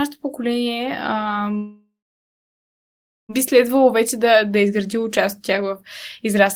нашето поколение ам, би следвало вече да, да е изградило част от тях в израстването